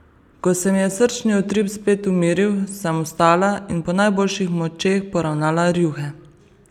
Ko se mi je srčni utrip spet umiril, sem vstala in po najboljših močeh poravnala rjuhe.